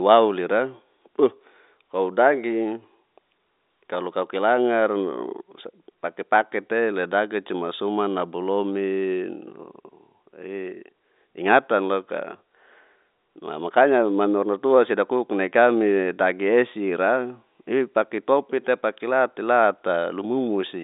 waul ira oh kau dagi kalo kau kilangar pakipaki tei le dagi cuma suman nabolomin ingatatan loka na makanya mami orangtutu si dakuk nai kami dagi esi ira ipali topo te paki latalate ata lumumu si